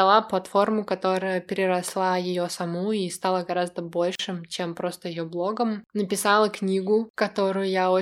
платформу, которая переросла ее саму и стала гораздо большим, чем просто ее блогом. Написала книгу, которую я